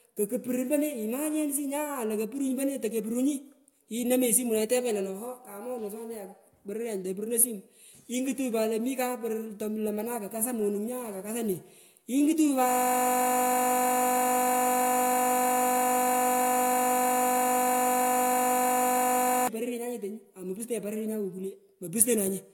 kokupuru mpone imogensi nya nto kompone tokepurunyi itepanyi lono ooh kamone swanete nya pororyenyu topuruno simu ingutunyi pat lo karam kakaso monung nyo ndo kakasa ne ingutunyi pat pororyenyan nyetenyu pustenyi pororyenyanwo kule imopudtenanye